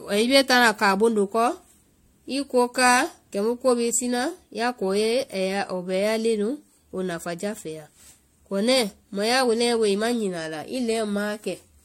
i bee tana kaabondo kɔ, i ko káa kɛmu ko bhii sina ya kɔyae ɛ ya leŋɛ nu ɛi nafajaa fɛɛ a lɔ, konɛ mɔ ya leŋɛ woe i ma nyina a la, i leŋɛ maãkɛ,